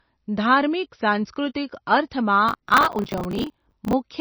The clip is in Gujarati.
ધાર્મિક સાંસ્કૃતિક અર્થમાં આ ઉજવણી